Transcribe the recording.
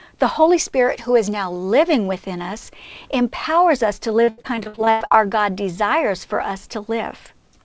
the Holy Spirit, who is now living within us, empowers us to live the kind of life our God desires for us to live.